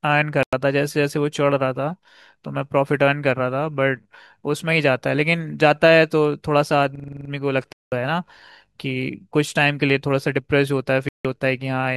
earn कर रहा था जैसे जैसे वो चढ़ रहा था तो मैं प्रॉफिट अर्न कर रहा था बट उसमें ही जाता है लेकिन जाता है तो थोड़ा सा आदमी को लगता है ना कि कुछ टाइम के लिए थोड़ा सा डिप्रेस होता है फील होता है कि हाँ